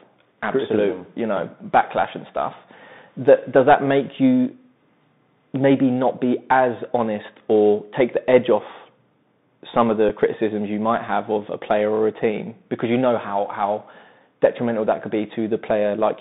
absolute, Criticism. you know, backlash and stuff. That does that make you maybe not be as honest or take the edge off some of the criticisms you might have of a player or a team because you know how how detrimental that could be to the player like